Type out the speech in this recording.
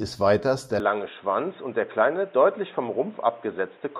ist weiters der lange Schwanz und der kleine, deutlich vom Rumpf abgesetzte